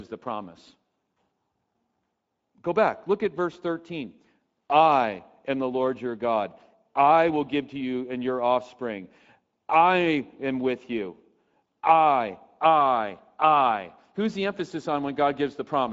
the promise? Go back. Look at verse 13. I am the Lord your God. I will give to you and your offspring. I am with you. I, I, I. Who's the emphasis on when God gives the promise?